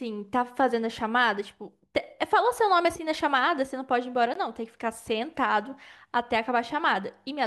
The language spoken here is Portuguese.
assim, tá fazendo a chamada, tipo, te- falou seu nome assim na chamada, você não pode ir embora, não, tem que ficar sentado até acabar a chamada. E minha